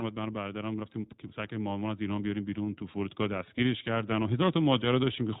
اومد منو برادرم رفتیم که مامان از ایران بیاریم بیرون تو فرودگاه دستگیرش کردن و هزار تا ماجرا داشتیم که